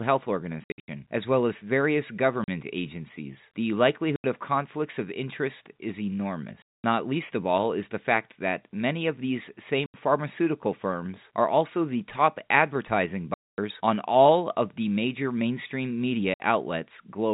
Health Organization, as well as various government agencies, the likelihood of conflicts of interest is enormous. Not least of all is the fact that many of these same pharmaceutical firms are also the top advertising buyers on all of the major mainstream media outlets